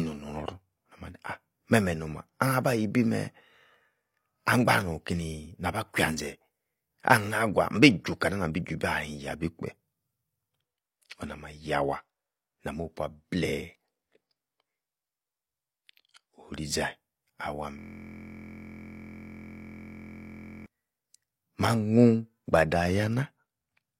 no nuo vor!, nah-mah-ni, ah! meh-meh nom-mah? ahn abalik meeh, angban nokini, nah-bah Kwia-ze ahn- hnn agwuah? imbi-ju kana-nam-biju-bah? ahin yabi kpe! onash-mah yah-wah namosh-pu-ableh orizi-awal mah-nuhn gbadaaah Yah-nah!".